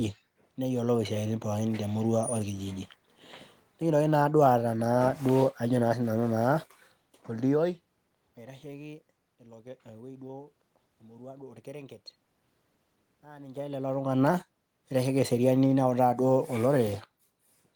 neyiolou isiatin pookin orkijiji. Nikintoki naaduo aata ajo naa sinanu naaa oldioi oitasheiki, emurua duo, orkerenket naa ninche lelo tunganak oitasheiki eseriani neutaa duo olorere,